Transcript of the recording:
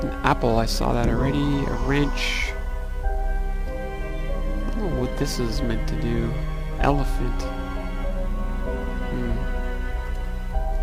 An apple, I saw that already. A wrench. I don't know what this is meant to do. Elephant. Hmm.